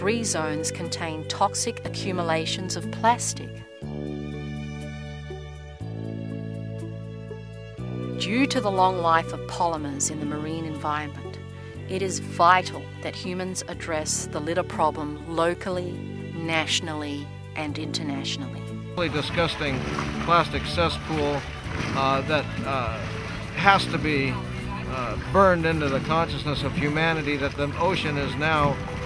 debris zones contain toxic accumulations of plastic. Due to the long life of polymers in the marine environment, it is vital that humans address the litter problem locally, nationally, and internationally. Really disgusting plastic cesspool uh, that uh, has to be uh, burned into the consciousness of humanity that the ocean is now